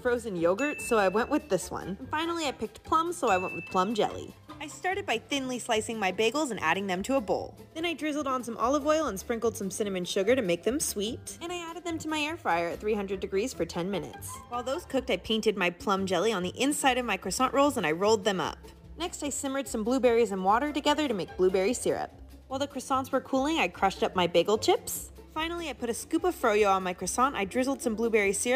frozen yogurt, so I went with this one. And finally I picked plums, so I went with plum jelly. I started by thinly slicing my bagels and adding them to a bowl. Then I drizzled on some olive oil and sprinkled some cinnamon sugar to make them sweet. And I added them to my air fryer at 300 degrees for 10 minutes. While those cooked, I painted my plum jelly on the inside of my croissant rolls and I rolled them up. Next, I simmered some blueberries and water together to make blueberry syrup. While the croissants were cooling, I crushed up my bagel chips. Finally, I put a scoop of froyo on my croissant, I drizzled some blueberry syrup,